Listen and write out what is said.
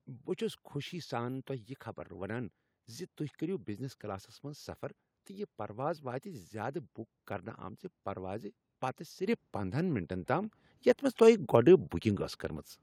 بہٕ چھُس خوشی سان تۄہہ یہ خبر ونان زِ تُہۍ کٔرو بزنس کلاسس منٛز سفر تہٕ یہ پرواز واتہِ زیادٕ بُک کرنہٕ آمٕژ پرواز پتہٕ صرف پندہَن مِنٹن تام یتھ منٛز تۄہہ گۄڑٕ بکنگ ٲس کٔرمٕژ۔